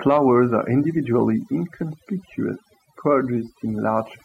flowers are individually inconspicuous, produced in large